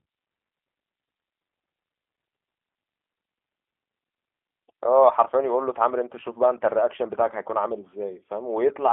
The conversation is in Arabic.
اه حرفيا يقول له اتعامل انت شوف بقى انت الرياكشن بتاعك هيكون عامل ازاي فاهم ويطلع